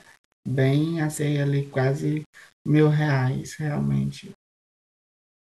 bem a ser ali quase mil reais, realmente.